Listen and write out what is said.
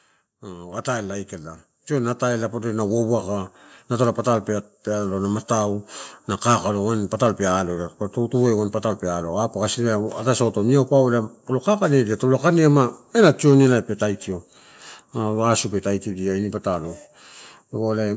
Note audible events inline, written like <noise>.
<hesitation> ataielala aikala, tioni ataiela podo na uwa uwaka natola patalo pe alo, na matam, na kakalo wain patalo pe alo ela ataisauto iau. Pau o kakanea adito tadi palo kanea ma ena tioni ela pe tuition, ah asi pa taitidia ini patalo dapaua